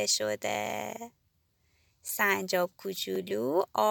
شده سنجاب کوچولو آخر